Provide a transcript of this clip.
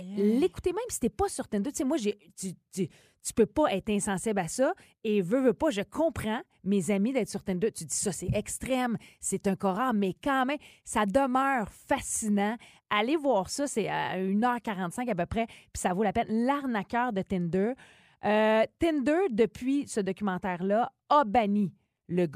l'écouter même si t'es pas sur Tinder. Tu sais, moi, j'ai, tu peux pas être insensible à ça. Et veux, veux pas, je comprends mes amis d'être sur Tinder. Tu dis ça, c'est extrême, c'est un corps, mais quand même, ça demeure fascinant. Allez voir ça, c'est à 1h45 à peu près, puis ça vaut la peine. L'arnaqueur de Tinder. Euh, Tinder, depuis ce documentaire-là, a banni le